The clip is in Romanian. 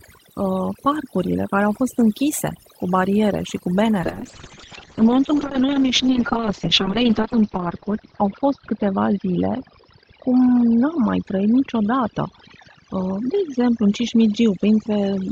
Uh, parcurile care au fost închise cu bariere și cu benere, în momentul în care noi am ieșit din case și am reintrat în parcuri, au fost câteva zile cum n-am mai trăit niciodată. Uh, de exemplu, în Cismigiu, printre,